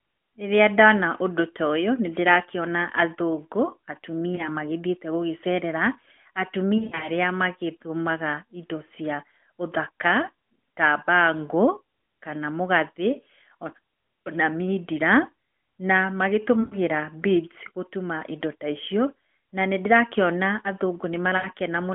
Rĩrĩa ndona ũndũ ta ũyũ nĩndĩrakĩona athũngũ atumia magĩthiĩte gũcerera atumia arĩa magĩtumaga indo cia ũthaka ta bangle kana mũgathĩ ona mindira. Na magĩtũmagĩra beads gũtuma indo ta icio na nĩndĩrakĩona athũngũ nĩmarakena